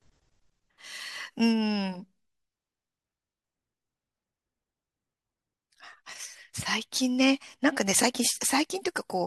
うん。最近ね、なんかね、最近し、最近というかこ